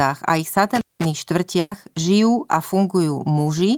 mestách a ich satelitných štvrtiach žijú a fungujú muži,